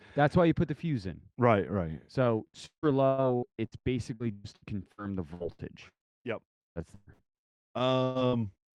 That's why you put the fuse in. Right, right. So super low. It's basically just to confirm the voltage. Yep, that's there. Um,